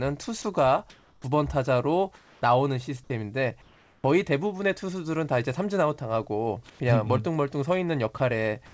투수가 9번 타자로 나오는 시스템인데 거의 대부분의 투수들은 다 이제 삼진 아웃 당하고 그냥 음. 멀뚱멀뚱 서 있는 역할에